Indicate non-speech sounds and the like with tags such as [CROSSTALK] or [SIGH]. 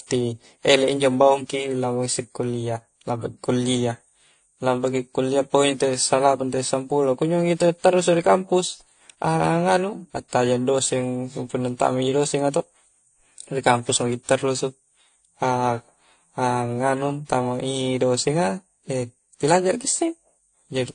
pasti elek injo ambaung ki lampa maki isse kullia lampaki kullia lampaki kullia apakunjo tetta salapang tette sampulo kunjo maki tarru tarrusu ri kampus [HESITATION] nganu attajang doseng punna antama ji injo dosenga todo ri kampus a maki tarrusu a a nagnu antama i dosenga [HESITATION] pilajara ki isse jari